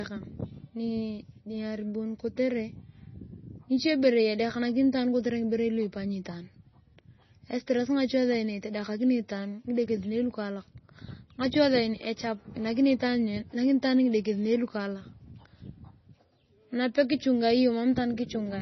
kana ruaribun kotere ngiche berei edekanakini itaan kotere ngiberei lufanyi itaan estress ngache saini itedekakini itaan. ngache sain echap einakini itaan ngidekesinei lukaalak nape kichingai